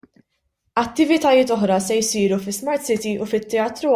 Attivitajiet oħra se jsiru fi Smart City u fit-Teatru